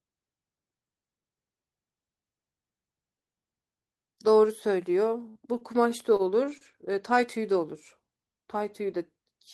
Doğru söylüyor. Bu kumaş da olur. E, tay tüyü de olur. Tay tüyü de